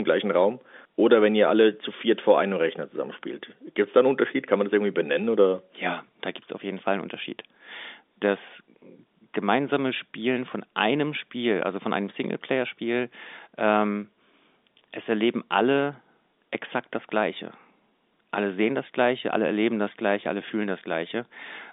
gleichen Raum? Oder wenn ihr alle zu viert vor einem Rechner zusammenspielt? Gibt es da einen Unterschied? Kann man das irgendwie benennen? Oder? Ja, da gibt es auf jeden Fall einen Unterschied. Das gemeinsame Spielen von einem Spiel, also von einem Singleplayer-Spiel, ähm, es erleben alle exakt das Gleiche alle sehen das Gleiche, alle erleben das Gleiche, alle fühlen das Gleiche.